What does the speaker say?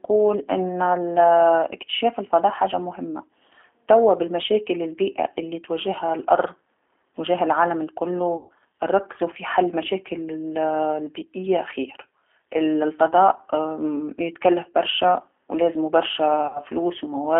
نقول أن ال- إكتشاف الفضاء حاجه مهمه، توا بالمشاكل البيئه اللي تواجها الارض تواجها العالم الكل نركزو في حل مشاكل ال- البيئية خير، ال- الفضاء يتكلف برشا ولازمو برشا فلوس وموارد